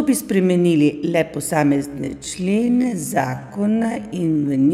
bi spremenili le posamezne člene zakona in v